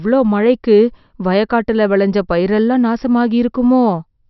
இவ்ளோ மழைக்கு, வயக்காட்டுல வெளஞ்ச பயிரெல்லாம், நாசமாகியிருக்குமோ..